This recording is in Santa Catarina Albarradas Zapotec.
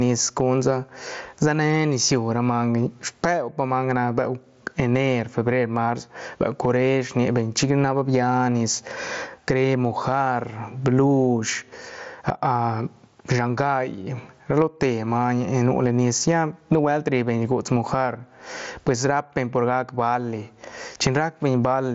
nis conda se ne nisiú ra manga speu pa manga nac ener, febrer, mars beu coresh rni beñ chic nac ba bia nis rre mojar blush shangai ra lo mañe ni nu len nis lla nubuelt ri beñ gost mojar pues rap beñ por gac bali chin rac beñ bali